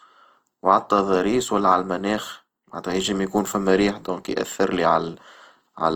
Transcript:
و ع التضاريس ولا عالمناخ معنتها ينجم يكون فما رياح يأثر لي على على